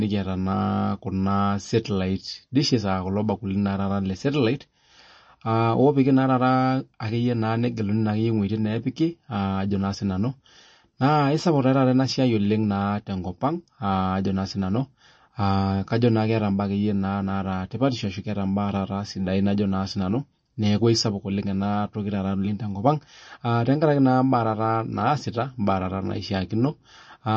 nikiata setlite dishes aa kulo bakulini lee setlite opiki negeluni ewuejitin napiki naa kisapuk taata enasiai tenkop ang kajo keeta ekeyie mbaa sidai neeku aisapuk oleng ena toki taata tenkop tenkaraki mbaa taata naasita mbaa taata naishakino